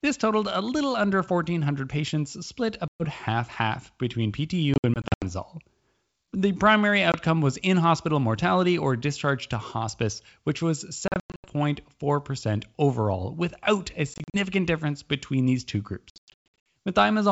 This totaled a little under 1,400 patients, split about half half between PTU and methimazole. The primary outcome was in hospital mortality or discharge to hospice, which was 7.4% overall, without a significant difference between these two groups. Methimazole